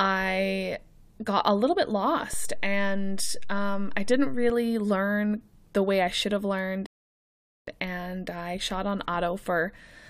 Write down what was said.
I got a little bit lost and um, I didn't really learn the way I should have learned. And I shot on auto for